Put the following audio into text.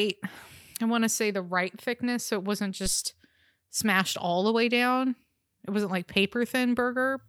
I want to say the right thickness, so it wasn't just smashed all the way down. It wasn't like paper thin burger,